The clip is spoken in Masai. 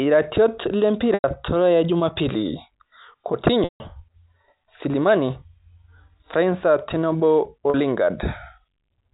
Iratiot lempira tolaya jumapili: kotinyo, silimani, Fraiser tenebo o lingand